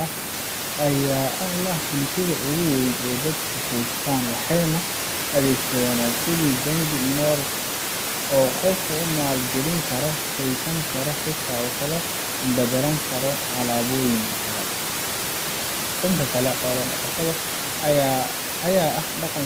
ayaa ah hantida ugu weyn ee ay dadku haystaan, waxayna u adeegaan sidii bangi nool oo qofka uu maal geli karo, kaydsan karo, xitaa ku kala baddalan karo alaabooyinka kale. Dhanka kale, xoolo dhaqashada ayaa ah dhaqan